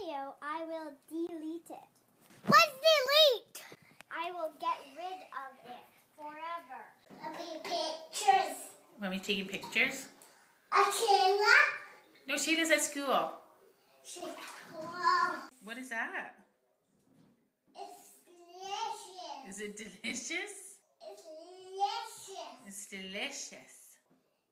video, I will delete it. Let's delete? I will get rid of it forever. taking pictures. Mommy's taking pictures? Akila? No, is at school. She's close. What is that? It's delicious. Is it delicious? It's delicious. It's delicious.